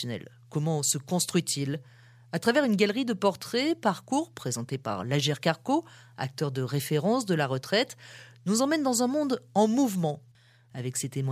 Comment se construit-il À travers une galerie de portraits, parcours présenté par Lager Carco, acteur de référence de la retraite, nous emmène dans un monde en mouvement. Avec ses